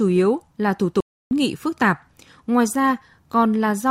yếu là thủ tục nghị phức tạp. Ngoài ra, còn là do